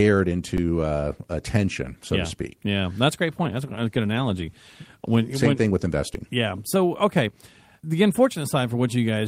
into uh, attention, so yeah. to speak. Yeah, that's a great point. That's a, good analogy. When, Same when, thing with investing. Yeah. So, okay. The unfortunate side for what you guys